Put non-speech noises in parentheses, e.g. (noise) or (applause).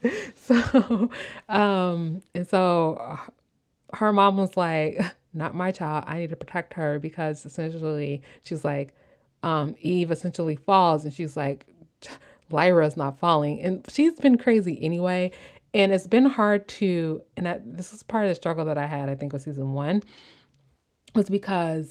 so um and so uh, her mom was like, (laughs) not my child. I need to protect her because essentially she's like, um, Eve essentially falls and she's like, (laughs) Lyra's not falling. And she's been crazy anyway. And it's been hard to, and I, this is part of the struggle that I had, I think, with season one, was because